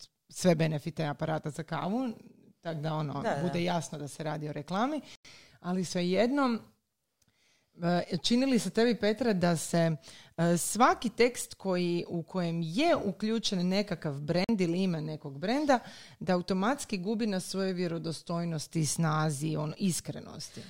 sve benefite aparata za kavu, tako da ono da, bude jasno da se radi o reklami, ali svejedno E, čini li se tebi Petra da se e, svaki tekst koji, u kojem je uključen nekakav brend ili ime nekog brenda, da automatski gubi na svojoj vjerodostojnosti, snazi, on, iskrenosti?